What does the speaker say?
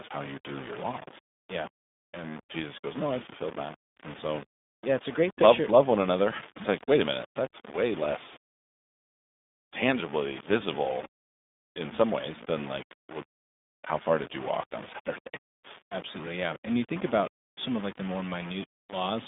is how you do your laws. Yeah. And Jesus goes, no, I fulfilled that. And so. Yeah, it's a great picture. Love, love one another. It's like, wait a minute, that's way less tangibly visible in some ways than like, well, how far did you walk on Saturday? Absolutely, yeah. And you think about some of like the more minute laws,